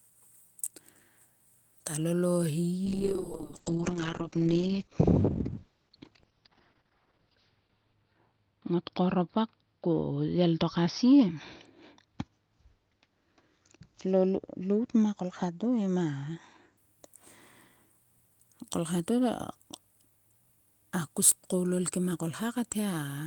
Ta lol o hi o kour ngaro pnek. Ngot korop va ko yel to ka sie. Tlo lout ma kolkha to e. Ma kolkha to a kus tkoulol kim a kolkha kat he a.